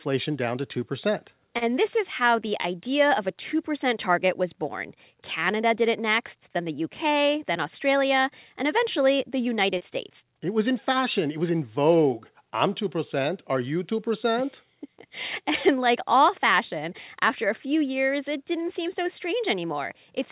inflation down to 2%. And this is how the idea of a 2% target was born. Canada did it next, then the UK, then Australia, and eventually the United States. It was in fashion, it was in vogue. I'm 2%, are you 2%? and like all fashion, after a few years, it didn't seem so strange anymore. It